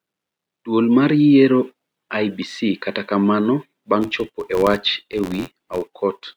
duol mar yiero IEBC kata kamano ,bang' chopo e wach ewi Aukot